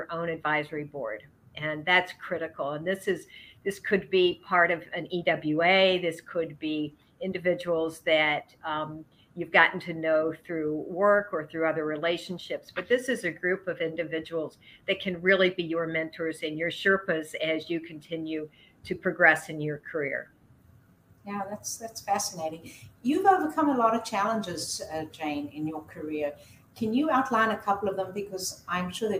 your own advisory board. And that's critical. And this is this could be part of an EWA. This could be individuals that um, you've gotten to know through work or through other relationships. But this is a group of individuals that can really be your mentors and your Sherpas as you continue to progress in your career. Yeah, that's that's fascinating. You've overcome a lot of challenges, uh, Jane, in your career. Can you outline a couple of them? Because I'm sure there